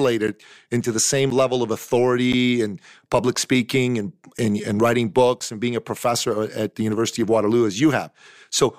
it into the same level of authority and public speaking and and, and writing books and being a professor at the University of Waterloo as you have. So,